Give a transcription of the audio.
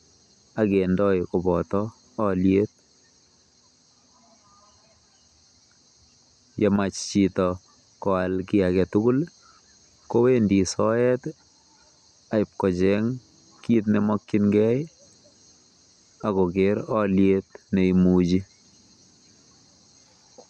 ak kendoi koboto olyet, yemach chito koal kii agetugul ii kowendi soet ii kobagocheng' kiit nemokyingen, akoker olyet neimuchi,